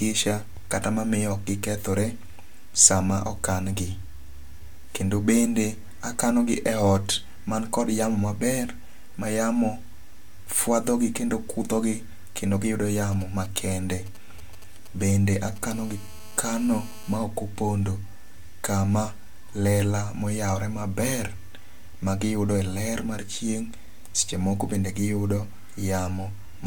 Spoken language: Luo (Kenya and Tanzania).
akikisha kata mamiyo ok gi kethore sama okangi, kendo bende akanogi e ot man kod yamo maber ma yamo fuathogi kendo futhogi kendo giyudo yamo makende, bende akanogi kano ma okopondo kama lela moyawore maber magiyude e ler mar chieng', seche moko bende giyudo yamo